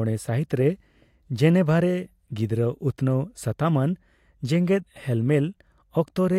ᱢᱚᱲᱮ ᱥᱟᱹᱦᱤᱛᱨᱮ ᱡᱮᱱᱮᱵᱷᱟᱨᱮ ᱜᱤᱫᱽᱨᱟᱹ ᱩᱛᱱᱟᱹᱣ ᱥᱟᱛᱟᱢ ᱟᱱ ᱡᱮᱜᱮᱫ ᱦᱮᱞᱢᱮᱞ ᱚᱠᱛᱚᱨᱮ,